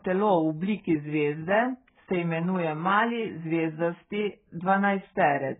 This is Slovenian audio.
telo v obliki zvezde se imenuje mali zvezdasti dvanajsterec.